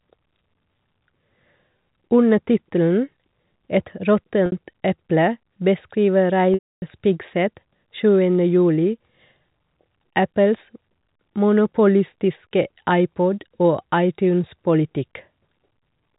Under tittelen «Et råttent eple» beskriver Reidar Spigseth 7. juli Apples monopolistiske iPod- og iTunes-politikk.